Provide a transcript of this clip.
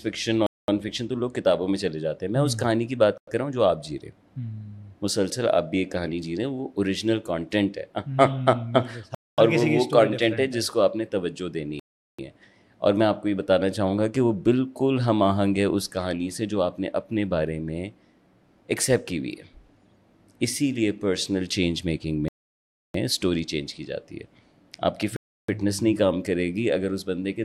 fiction non fiction तो लोग किताबों में चले जाते हैं मैं उस कहानी की बात कर रहा हूँ जो आप जी रहे हैं मुसलसल आप भी एक कहानी जी रहे हैं वो ओरिजिनल कॉन्टेंट है और वो कॉन्टेंट है जिसको आपने तवज्जो देनी है और मैं आपको ये बताना चाहूँगा कि वो बिल्कुल हम आहंग है उस कहानी से जो आपने अपने बारे में एक्सेप्ट की हुई है इसीलिए पर्सनल चेंज मेकिंग में स्टोरी चेंज की जाती है आपकी फिटनेस नहीं काम करेगी अगर उस बंदे के